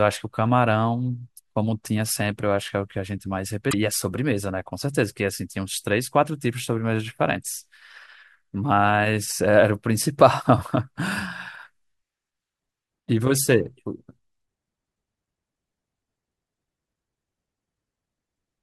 eu acho que o camarão. Como tinha sempre, eu acho que é o que a gente mais repetia. E a sobremesa, né? Com certeza, que assim, tinha uns três, quatro tipos de sobremesas diferentes. Mas eh, era o principal. E você?